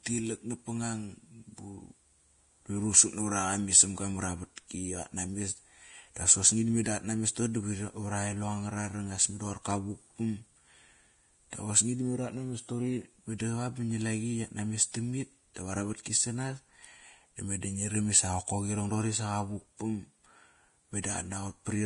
utilak napang bu uri sut navar aqa ma isamga mara vatki qatna mes. Das osni meda qatnames toqori da var aa elo anga rarang as me da qoir ka vukpam. Da osni da memar iqatna mes toqori meda qa ba ngi laqi qatnames tamit dap ara vatki sanas dame da ngi rami sa aqokkoqirong doqori sa qa vukpam. Meda qatnagot parirong,